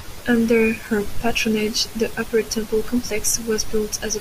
Under her patronage, the upper temple complex was built as a